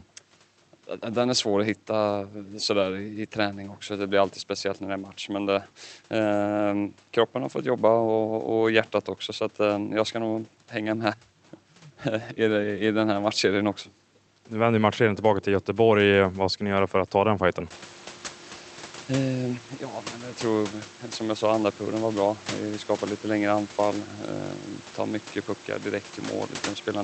Eh, den är svår att hitta eh, sådär i träning också. Det blir alltid speciellt när det är match. Men det, eh, kroppen har fått jobba och, och hjärtat också så att jag ska nog hänga med i, i den här matchserien också. Nu vänder matchserien tillbaka till Göteborg. Vad ska ni göra för att ta den fighten? Eh, ja, jag tror som jag sa, andra perioden var bra. Eh, vi skapar lite längre anfall, eh, tar mycket puckar direkt till mål. Utan spelar